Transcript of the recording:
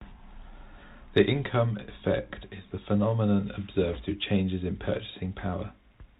The income effect is the phenomenon observed through changes in purchasing power.